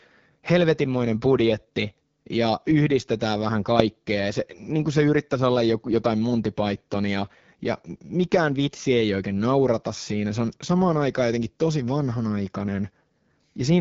helvetinmoinen budjetti, ja yhdistetään vähän kaikkea. Se, niin kuin se yrittäisi olla joku, jotain Monty Pythonia ja mikään vitsi ei oikein naurata siinä. Se on samaan aikaan jotenkin tosi vanhanaikainen – ja siinä